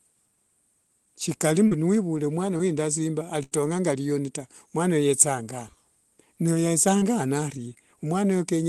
Shikali mbu niwivule omwana wa indasimba shalitonga nga liyoni taa, yethe ango ano. Na yetha ango ano arie? Mwana oyo kenya